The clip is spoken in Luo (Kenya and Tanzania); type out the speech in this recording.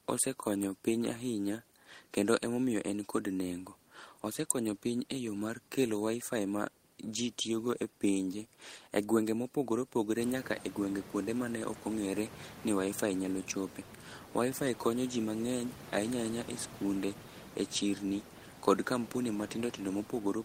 ose konyo piny ahinya kendo emomiyo en kod nengo. Osekonyo piny e yo mar kelo WiFi ma ji tiyo go e pinje, e gwenge mopogore opogore nyaka e gwenge kuonde mane okong'ere ni wifi nyalo chope. Wifi konyo ji mang'eny ahinya ahinya e skunde, e chirni, kod kampuni matindo tindo mopogore